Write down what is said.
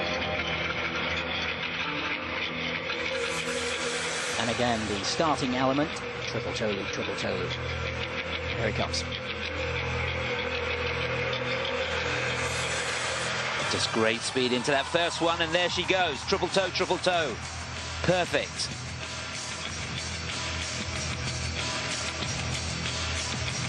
again the starting element. Triple toe loop, triple toe loop. Here it comes. Just great speed into that first one, and there she goes. Triple toe, triple toe. Perfect.